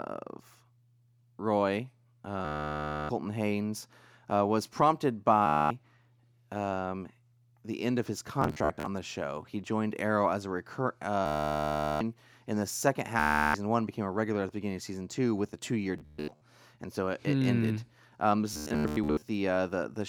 of Roy um, Colton Haynes uh, was prompted by um, the end of his contract on the show. He joined Arrow as a recur uh, in the second half season one, became a regular at the beginning of season two with a two year deal, and so it, it hmm. ended. Um, this is an interview with the uh, the the